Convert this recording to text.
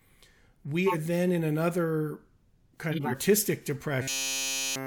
we then in another kind of artistic depression i